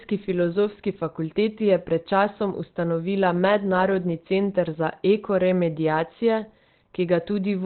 filozofski fakulteti je pred časom ustanovila Mednarodni center za ekoremediacije, ki ga tudi